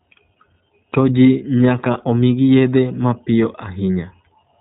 "To ji nyaka omigi yedhe mapiyo ahinya."""